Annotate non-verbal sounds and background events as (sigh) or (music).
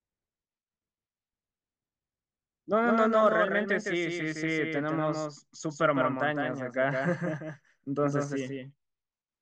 No, no, no, no, realmente sí, sí, sí, tenemos super montañas acá. (laughs) Entonces sí.